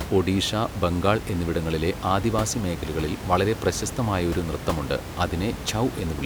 ഒഡീഷ, ബംഗാൾ എന്നിവിടങ്ങളിലെ ആദിവാസി മേഖലകളിൽ വളരെ പ്രശസ്തമായ ഒരു നൃത്തമുണ്ട്, അതിനെ ഛൗ എന്ന്